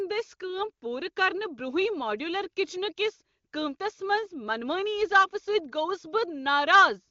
دٔسۍ کٲم پورٕ کرنہٕ برونٛہٕے ماڈیولر کچنہٕ کس قیمتس منز منمٲنی اضافہٕ سۭتۍ گووس بہٕ ناراض ۔